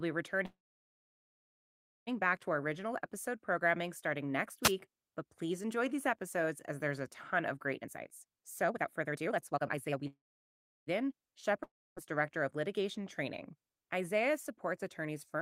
be returning back to our original episode programming starting next week, but please enjoy these episodes as there's a ton of great insights. So, without further ado, let's welcome Isaiah Weedn, Sheppard Director of Litigation Training. Isaiah supports attorneys firm